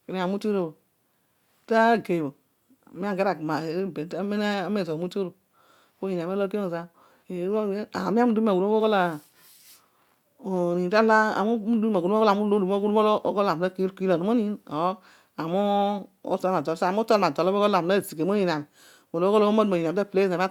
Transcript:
aami ami wnute uru õbhõ, tageiy. aamu gadio agba miben tamam õbhõ ezõor wuate uru ko oniin ami aakiom zami aami ami udumy o maghudum olo ghol ah aami ukiilanyo moniin. Aami utolio madol õbhõ õghol aami nazighe moniin lo oglo oniin ami ta paleghi zami